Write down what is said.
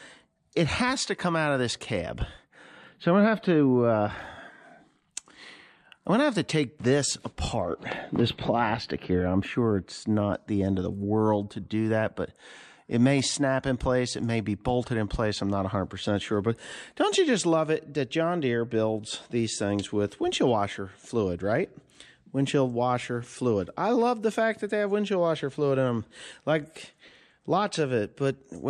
it has to come out of this cab. So I'm going to have to, uh, I'm going to have to take this apart, this plastic here. I'm sure it's not the end of the world to do that, but it may snap in place, it may be bolted in place. I'm not 100% sure, but don't you just love it that John Deere builds these things with windshield washer fluid, right? Windshield washer fluid. I love the fact that they have windshield washer fluid in them. Like lots of it, but when